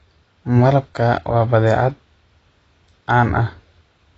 Malabka waa badeecad caan ah.